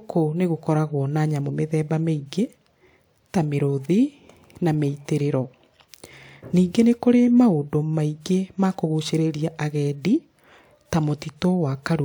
Gũkũ nĩ gũkoragwo na nyamũ mĩthemba mĩingĩ, ta mĩrũthi, a mĩitĩrĩro. Nyingĩ nĩ kũrĩ maũndũ maingĩ ma kũgũcĩrĩria agendi, mũtitũ wa Karura,